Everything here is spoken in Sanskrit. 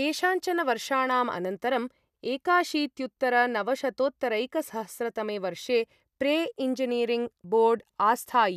केषाञ्चन वर्षाणां अनन्तरं एकाशीत्युत्तरनवशतोत्तरैकसहस्र तमे वर्षे प्रे एञ्जिनीरिङ्ग् बोर्ड् आस्थायि।